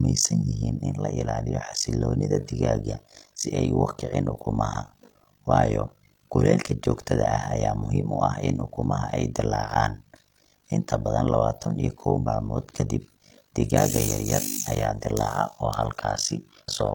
rumeysan yihiin in la ilaaliyo xasilloonida digaagga si ay uga kicin ukumaha, waayo kulaylka joogtada ah ayaa muhiim u ah in ukumaha ay dillaacaan. Inta badan, lawatan iyo koow maalmood kadib, digaagga yaryar ayaa dillaaca oo halkaasi